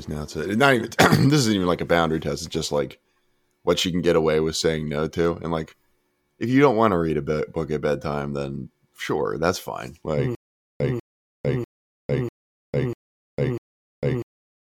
now. So not even this isn't even like a boundary test. It's just like what she can get away with saying no to, and like if you don't want to read a book at bedtime, then sure, that's fine. Like mm-hmm.